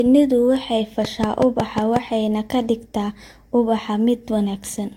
Shinnidu waxay fasha ubaxa waxayna ka dhigtaa ubaxa mid wanaagsan.